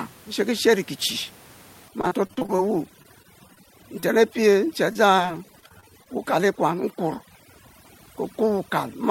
nshebkisbebo kichi mma tuotuob ewu, ntem epie nche dzang wukal ekuam nkuor, nkuor nkuor wukal mma wurour